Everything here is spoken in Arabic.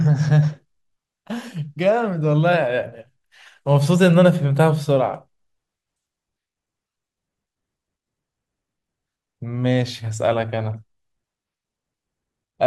جامد والله مبسوط ان انا فهمتها بسرعة ماشي هسألك انا